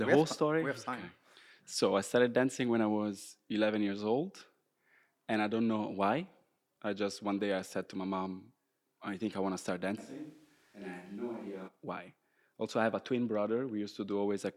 The we whole story? We have time. So I started dancing when I was 11 years old, and I don't know why. I just one day I said to my mom, I think I want to start dancing, and I have no idea why. Also, I have a twin brother. We used to do always